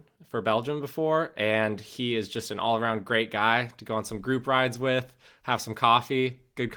for Belgium before, and he is just an all around great guy to go on some group rides with, have some coffee, good